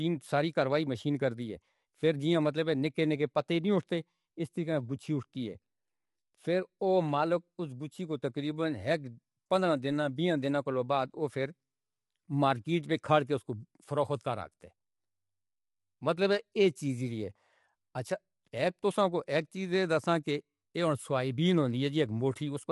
ساری کارروائی مشین کر دی ہے۔ پھر جیا مطلب نکلے پتے نہیں اُٹھدے۔ اس طرحیں توں گُچھے اُٹھدی ہے۔ پھر او مالک اُس گُچھے کو تقریباً اک پندرہ دنوں بیس دنوں دے بعد او پھر مارکیٹ وچ کھڑکے اُسکو فروخت کرائے۔ مطلب ایہ چیز ہے اچھا اک تو اک چیز ایہ بتا دیں کہ انوسویکرن وی نہیں ہے جیسے